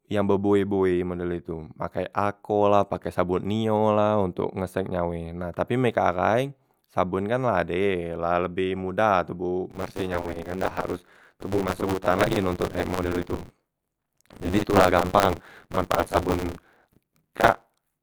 yang bebueh- bueh model itu, make ako lah make sabon nio la ontok ngeseng nyawe. Nah tapi meka ahai sabon la ade la lebeh modah toboh berseh nyawe e kan dak haros toboh masok utan lagi nontot e model itu. Jadi itu la gampang manpaat sabon kak